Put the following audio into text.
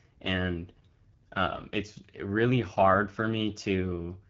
And um, it's really hard for me to